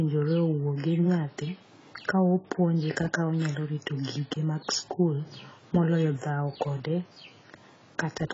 owinjore owuo gi nyathi ka opuonje kaka onyalo rito gige mag skul moloyo dhawo kode kata